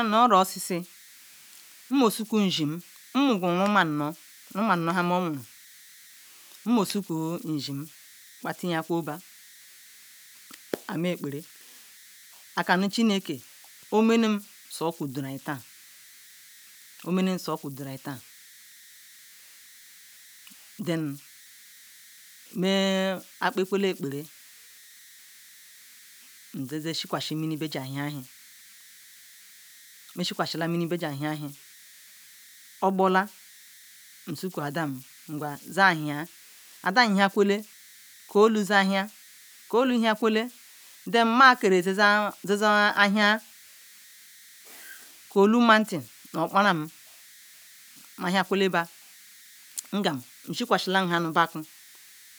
nu oro osisi mmo suku nshim nmomo umu amu ruma amu bo han mo mogul mumosuten isuim kpa tiya ku ba aso chineke no menem satiyomrun tan then ak Pakwele akpara nzen shikwasi mini bajiahenla hen obalansoku adam n zen hen adam hen kwe len sukul ou zam hen ke olu hen kwete thom de ma leeru ozin hen olu matin ma oparan ba her kwele ngam nshi kwa si nhau au bakun